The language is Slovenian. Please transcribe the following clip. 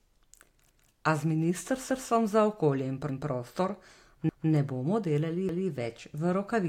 A z ministrstvom za okolje in prostor ne bomo delali več v